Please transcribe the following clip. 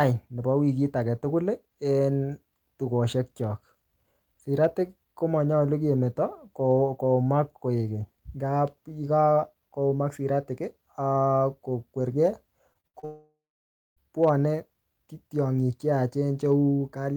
tai nebo wikit age tugul en tukoshek chok. Siratik komonyolu kemeto ko-koumak koek keny. Nga-nga koumak siratik ak kokwerkey, kobwane tiongik che yaachen cheu